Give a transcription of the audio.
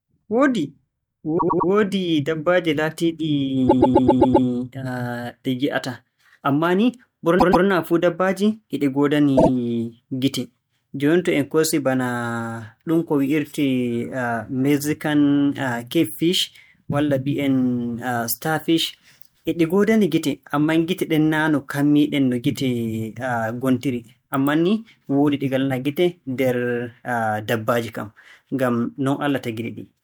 a naata ndemri, nden mi anndi a yiɗi dabbaaji, ko haɗta a naata durngol dabbaaji ngam mbotoo-ɗaa.